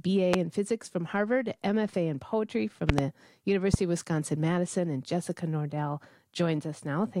BA in physics from Harvard, MFA in poetry from the University of Wisconsin Madison, and Jessica Nordell joins us now. Thanks